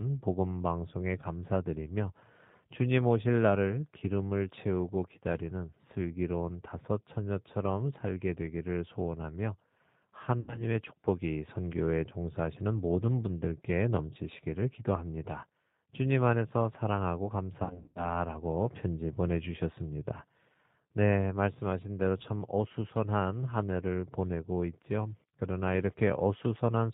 복음 방송에 감사드리며 주님 오실 날을 기름을 채우고 기다리는 슬기로운 다섯 처녀처럼 살게 되기를 소원하며 하나님의 축복이 선교에 종사하시는 모든 분들께 넘치시기를 기도합니다. 주님 안에서 사랑하고 감사합니다. 라고 편지 보내주셨습니다. 네, 말씀하신 대로 참 어수선한 한 해를 보내고 있죠 그러나 이렇게 어수선한